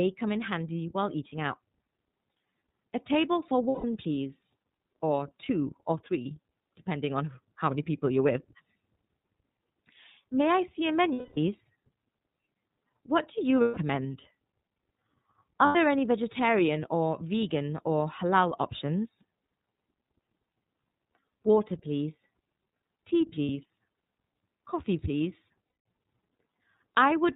come in handy while eating out. A table for one, please, or two or three, depending on how many people you're with. May I see a menu, please? What do you recommend? Are there any vegetarian or vegan or halal options? Water, please. Tea, please. Coffee, please. I would